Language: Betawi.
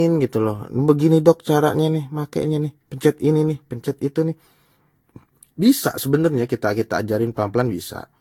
gitu loh, begini dok caranye nih makeknye nih pencet ini nih, pencet itu nih bisa sebenernya kita kita ajarin pelan-pelan bisa,